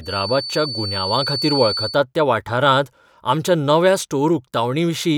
हैदराबादच्या गुन्यांवाखातीर वळखतात त्या वाठारांत आमच्या नव्या स्टोर उकतावणाविशीं